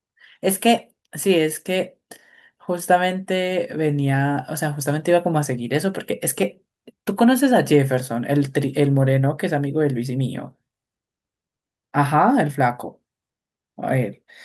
es que, sí, es que justamente venía, o sea, justamente iba como a seguir eso, porque es que tú conoces a Jefferson, el, tri- el moreno que es amigo de Luis y mío. Ajá, el flaco. A ver.